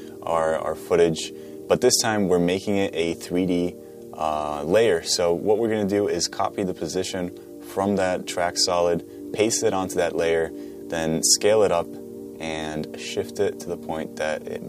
our, our footage, but this time we're making it a 3D uh, layer. So what we're gonna do is copy the position from that track solid, paste it onto that layer, then scale it up and shift it to the point that it